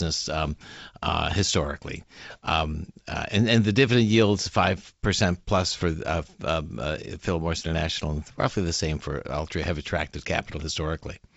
business um, uh, historically. Um, uh, and, and the dividend yields 5% plus for uh, um, uh, Philip Morris International, and roughly the same for Altria, have attracted capital historically.